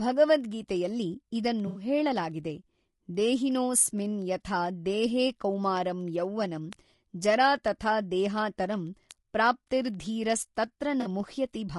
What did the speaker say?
ಭಗವದ್ಗೀತೆಯಲ್ಲಿ ಇದನ್ನು ಹೇಳಲಾಗಿದೆ ದೇಹಿನೋ ಸ್ಮಿನ್ ಯಥಾ ದೇಹೇ ಕೌಮಾರಂ ಯೌವನಂ ಜರಾ ತಥಾ ದೇಹಾತರಂ ಪ್ರಾಪ್ತಿರ್ ಧೀರಸ್ ತತ್ರ ನ ಮುಹ್ಯತಿ ಭ.